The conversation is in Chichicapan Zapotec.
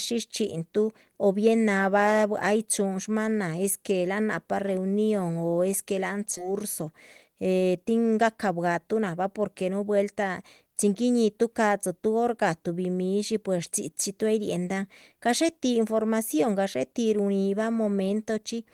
shísh shchxíntuh o bien nahbah ta bua´c ay chúhun shmáhan nah esque ahn nahpa reunión o es que láhan cháha curso. eh tin gahcabuatuh nahabah porque núhu vueltah chin guiñihituh shca´dzituh orgah tuhbi midshí pues shdxíchxituh ay riéldahan gadxé tih información gadxétih ruhuninbah momentochxí